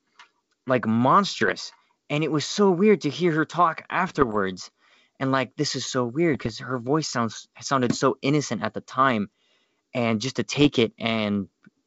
like monstrous. And it was so weird to hear her talk afterwards. And like this is so weird because her voice sounds sounded so innocent at the time and just to take it and